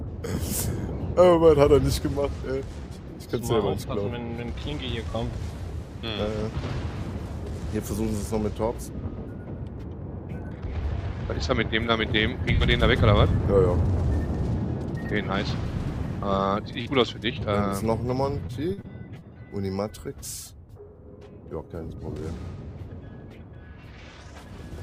oh Mann, hat er nicht gemacht, ey. Ich kann selber nicht glauben. Wenn, wenn Klinke hier kommt. Hm. hier versuchen sie es noch mit Tops. Was ist da mit dem da, mit dem? Kriegen wir den da weg oder was? Ja, ja. Okay, nice. Äh, sieht nicht gut aus für dich. Äh, ist noch eine Monty. Unimatrix. Ja, kein Problem.